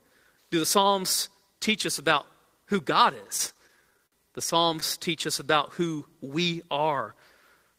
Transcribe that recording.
do the Psalms teach us about who God is, the Psalms teach us about who we are.